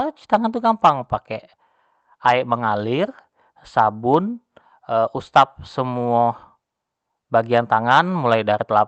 sekarang gampang, pake air mengalir, sabun, usap semuo bagian tangan, mulai dari telepak